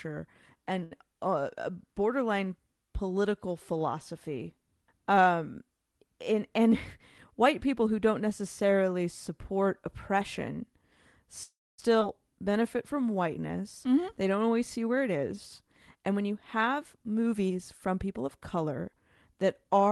and a, uh, a borderline political philosophy um in and white people who don't necessarily support oppression still benefit from whiteness. Mm-hmm. They don't always see where it is. And when you have movies from people of color that